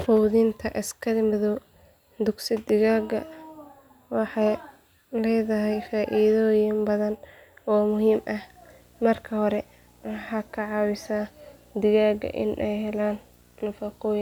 Qudinta askari madow dugsi digaga waxee ledahay faidoyin badan oo muhiim ah marka hore maxaa ka cawisa cuntoyinka in ee helan nafaqoyin